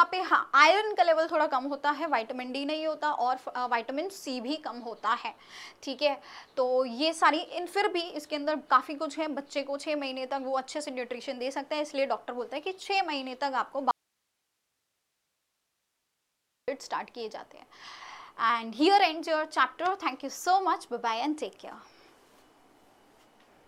पे हाँ आयरन का लेवल थोड़ा कम होता है वाइटामिन डी नहीं होता और वाइटामिन uh, सी भी कम होता है ठीक है तो ये सारी इन फिर भी इसके अंदर काफ़ी कुछ है बच्चे को छः महीने तक वो अच्छे से न्यूट्रिशन दे सकते हैं इसलिए डॉक्टर बोलता है कि छः महीने तक आपको सॉलिड स्टार्ट किए जाते हैं and here end your chapter thank you so much bye and take care